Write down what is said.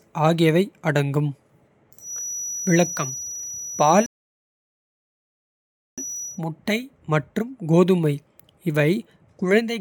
ஆகியவை அடங்கும் விளக்கம். பால், முட்டை மற்றும் கோதுமை. இவை குழந்தைகளில்